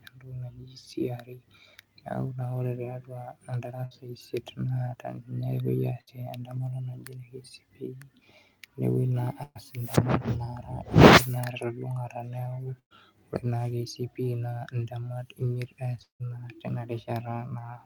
entoki naaji CRE neeku naa ore tendarasa esiet nepoi aas entemata naaji ene KCPE nepoii naa aas telulungata neeku oree naa KCPE naa intemat imiet eesi tina rishata naa